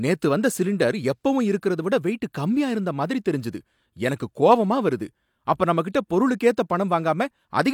நேத்து வந்த சிலிண்டர் எப்பவும் இருக்கறத விட வெயிட் கம்மியா இருந்த மாதிரி தெரிஞ்சது. எனக்கு கோவமா வருது, அப்ப நம்மகிட்ட பொருளுக்கேத்த பணம் வாங்காம